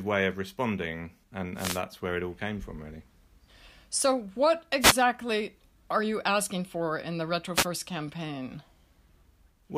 way of responding, and and that's where it all came from, really. So, what exactly are you asking for in the Retro First campaign? Well,